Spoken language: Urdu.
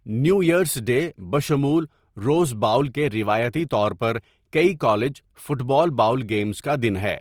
نیو ایرس ڈے بشمول روز باؤل کے روایتی طور پر کئی college football bowl games کا دن ہے۔